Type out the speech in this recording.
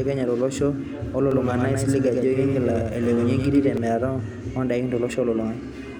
ee Kenya too losho olulung'a naa aisiilig ajo eking'il ailepunye nkiri te mirata oo ndaiki to losho olulung'a